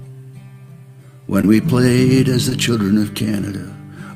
When we played as the children of Canada,